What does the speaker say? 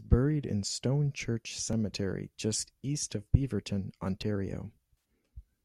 buried in Stone Church Cemetery, just east of Beaverton, Ontario.